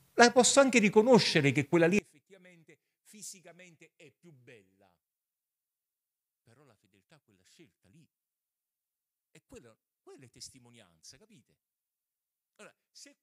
La posso anche riconoscere che quella lì effettivamente fisicamente è più bella. Però la fedeltà a quella scelta lì. E quella, quella è testimonianza, capite? Allora, se